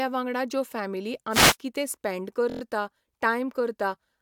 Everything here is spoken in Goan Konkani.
वांगडा ज्यो फेमिली आमी कितें स्पेंड करता, टायम करता,